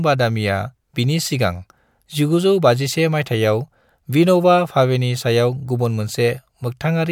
बादामीआ बिनि सिगां 1951 मायथाइयाव विनोबा भावेनि सायाव गुबुन मोनसे मोखथाङारि